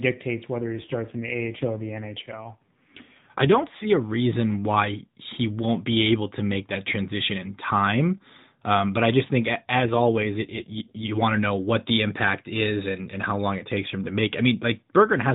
dictates whether he starts in the AHL or the NHL. I don't see a reason why he won't be able to make that transition in time. Um, but I just think, as always, it, it you, you want to know what the impact is and, and how long it takes for him to make. I mean, like Berggren has